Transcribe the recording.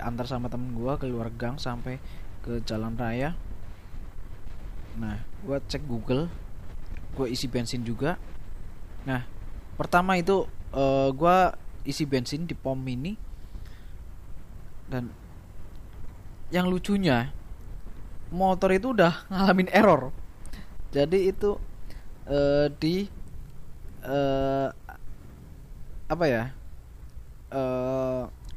diantar sama temen gue keluar gang sampai ke jalan raya nah gue cek Google gue isi bensin juga nah pertama itu uh, eh, gue isi bensin di pom mini dan yang lucunya motor itu udah ngalamin error jadi itu uh, di uh, apa ya uh,